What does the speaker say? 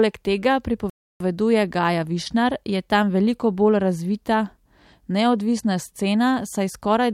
Poleg tega, pripoveduje Gaja Višnar, je tam veliko bolj razvita neodvisna scena, saj skorajda